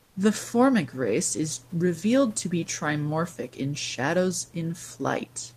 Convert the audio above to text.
The Formic race is revealed to be trimorphic in "Shadows in Flight".